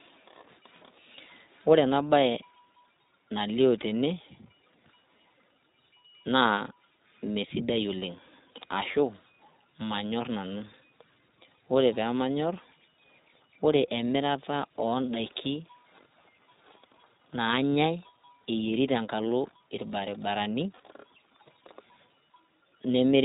Ore ena baye nalio tene naa mesidai oleng ashu manyorr nanu ore pemanyorr ore emirata ondaiki nanyae eyieri tenkalo irbaribarani nemiri